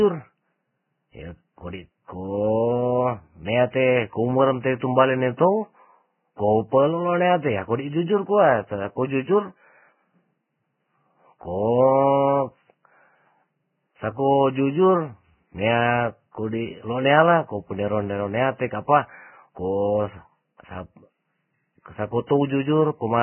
yoo kodi' koo meate kumbaren tuwale netou ko peluloneate kodi jujur kuat sada kau jujur. koo sakou jujur mea kodi' loleana kopendi roneatek apa ko, sap sakotou jujur